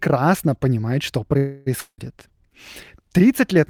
прекрасно понимает, что происходит. 30 лет